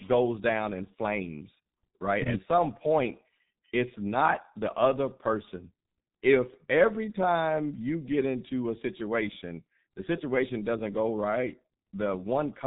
goes down in flames, right? Mm-hmm. At some point, it's not the other person. If every time you get into a situation the situation doesn't go right, the one